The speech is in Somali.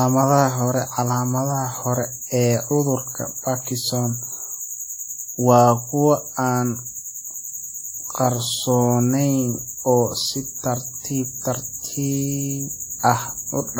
Calaamadaha hore Calaamadaha hore ee cudurka Parkinson waa kuwo aan qarsooneyn oo si tartiib tartiib ah u